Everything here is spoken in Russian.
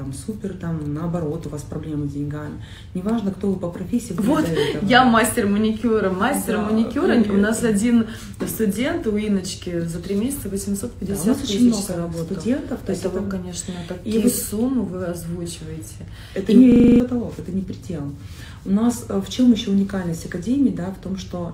там супер, там наоборот, у вас проблемы с деньгами. Неважно, кто вы по профессии. вот, я мастер маникюра. Мастер да, маникюра. Привет. У нас один студент у Иночки за три месяца 850 да, у нас тысяч очень много работал. студентов. То есть это, вы, конечно, такие и вы... суммы вы озвучиваете. Это, и... не, потолок, это не предел. У нас э, в чем еще уникальность Академии, да, в том, что